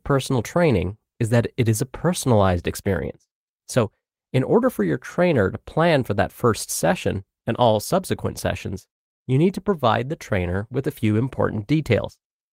personal training is that it is a personalized experience. So, in order for your trainer to plan for that first session and all subsequent sessions, you need to provide the trainer with a few important details.